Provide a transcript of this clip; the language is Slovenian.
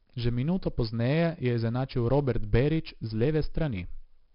Že minuto pozneje je izenačil Robert Berić z leve strani.